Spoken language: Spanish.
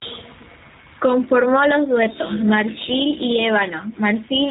Conformó los duetos: Marfil y Ébano, Marfil